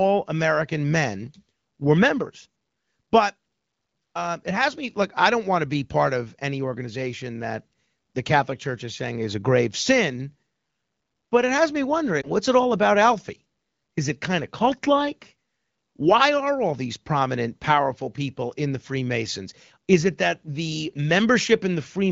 all American men were members. But uh, it has me, look, I don't want to be part of any organization that the Catholic Church is saying is a grave sin, but it has me wondering what's it all about Alfie? Is it kind of cult like? Why are all these prominent, powerful people in the Freemasons? Is it that the membership in the